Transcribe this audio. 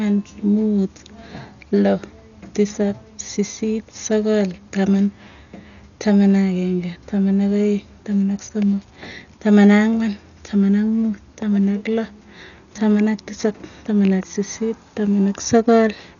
muut, loo, tisap, sisit, sokol, taman, ak ageng'e, ak aeng. ak somok, ak angwan, ak mut, ak loo, ak tisap, ak sisit, ak sokol,